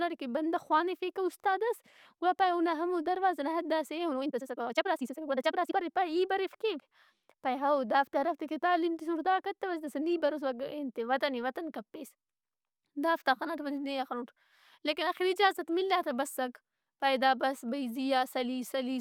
ہراڑے کہ بندغ خوانِفیکہ اُستاد اس۔ گڑا پائہہ اونا ہمو دروازہ نا حد آ اسہ ایہنو انت ئس اسکہ چپراسیِس اسکہ۔ گُڑا دس چبراسی پراے پائہہ ای بریوکیو۔ پائہہ ہَو۔ دافت ئے ہرافت ئے کہ تعلیم تِسُّٹ دا کتوس داسا نی بروس وا ئے انت ئے وطن ئے وطن کپیس۔ دافت آن خناٹ وری نے آن خنوٹ۔ لیکن آخر اجازت ملا تہ بسک۔ پائہہ دا بس بھئی زیا سلیس سلیس